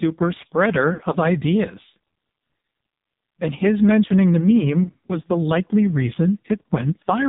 super spreader of ideas. And his mentioning the meme was the likely reason it went